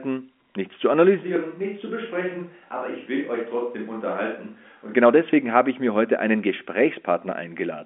nichts zu analysieren, nichts zu besprechen, aber ich will euch trotzdem unterhalten und genau deswegen habe ich mir heute einen Gesprächspartner eingeladen.